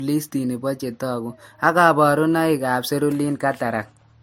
listini bo chetogu ak kaborunoik ab cerulean cataract